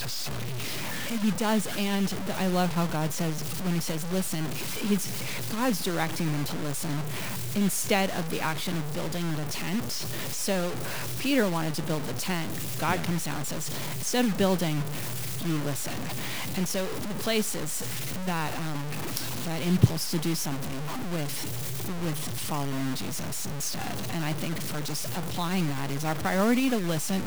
to say. He does, and the, I love how God says when He says, "Listen," He's God's directing them to listen instead of the action of building the tent. So Peter wanted to build the tent. God yeah. comes down and says, "Instead of building, you listen," and so replaces that. Um, that impulse to do something with with following Jesus instead. And I think for just applying that is our priority to listen.